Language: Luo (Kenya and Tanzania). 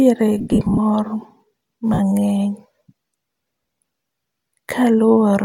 gi mor mangény, kaluwore